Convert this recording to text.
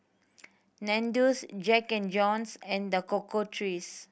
Nandos Jack and Jones and The Cocoa Trees